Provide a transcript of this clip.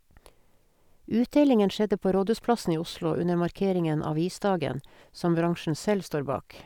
Utdelingen skjedde på Rådhusplassen i Oslo under markeringen Avisdagen, som bransjen selv står bak.